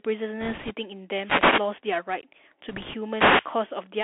prisoners sitting in them have lost their right to be human because of their